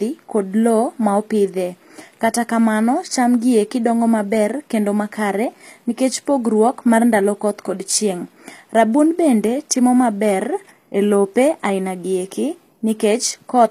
kod loo ma opidhe. Kata kamano, chamgi eki dongo maber kendo makare nikech pogruok mar ndalo koth kod chieng'. Rabuon bende timo maber e lope ainagi eki nikech koth